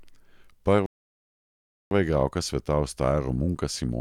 Prva igralka sveta ostaja Romunka Simona